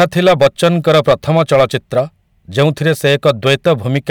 ଥିଲା ବଚ୍ଚନଙ୍କର ପ୍ରଥମ ଚଳଚ୍ଚିତ୍ର ଯେଉଁଥିରେ ସେ ଏକ ଦ୍ୱୈତ ଭୂମିକାରେ